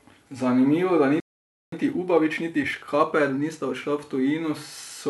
Zanimivo, da niti Ubavič niti Škaper nista odšla v tujino, vso